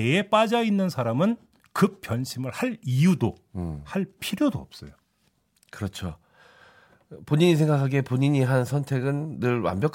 애에 빠져 있는 사람은 급 변심을 할 이유도 음. 할 필요도 없어요. 그렇죠. 본인이 생각하기에 본인이 한 선택은 늘